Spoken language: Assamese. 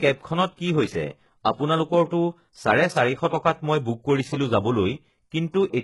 কেবখনত কি হৈছে আপোনালোকৰতো চাৰে চাৰিশ টকাত মই বুক কৰিছিলোঁ যাবলৈ কিন্তু